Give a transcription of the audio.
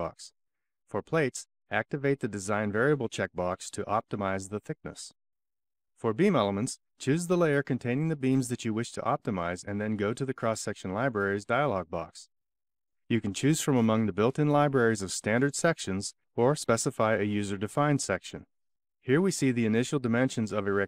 box. For plates, activate the design variable checkbox to optimize the thickness. For beam elements, choose the layer containing the beams that you wish to optimize and then go to the cross-section libraries dialog box. You can choose from among the built-in libraries of standard sections or specify a user-defined section. Here we see the initial dimensions of a